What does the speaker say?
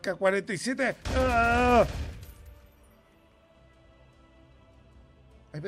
¡Ah! Hay